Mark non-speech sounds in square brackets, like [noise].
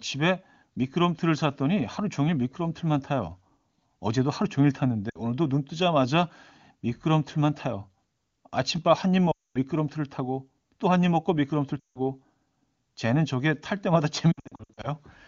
집에 미끄럼틀을 샀더니 하루 종일 미끄럼틀만 타요. 어제도 하루 종일 탔는데 오늘도 눈 뜨자마자 미끄럼틀만 타요. 아침밥 한 입 먹고 미끄럼틀을 타고 또 한 입 먹고 미끄럼틀 타고 쟤는 저게 탈 때마다 [laughs] 재밌는 걸까요?